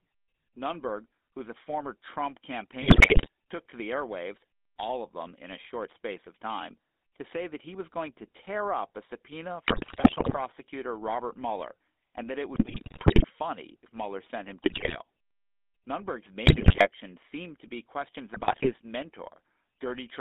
Nunberg, who's a former Trump campaign aide, took to the airwaves, all of them in a short space of time, to say that he was going to tear up a subpoena from special prosecutor Robert Mueller and that it would be pretty funny if Mueller sent him to jail. Nunberg's main objection seemed to be questions about his mentor, dirty